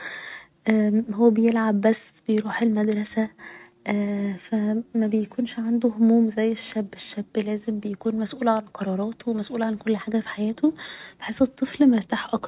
هو بيلعب بس بيروح المدرسة ف مبيكونش عنده هموم زي الشاب الشاب لازم بيكون مسؤول عن قراراته مسؤول عن كل حاجة في حياته بحس الطفل مرتاح